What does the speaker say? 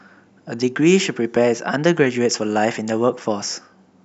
a degree should prepare its undergraduates for life in the workforce